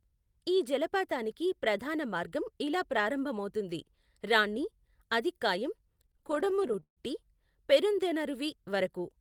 ఈ జలపాతానికి ప్రధాన మార్గం ఇలా ప్రారంభమవుతుంది రాన్ని, అథిక్కాయం, కుడమురుట్టి, పెరుందెనరువి వరకు.